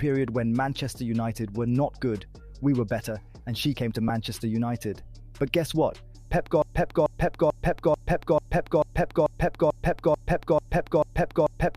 period when Manchester United were not good, we were better, and she came to Manchester United. But guess what? Pep Guardiola